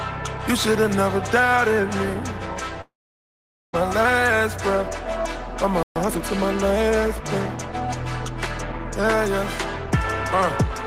You should have never doubted me. my last breath. I'ma hustle to my last breath. Yeah, yeah. Uh,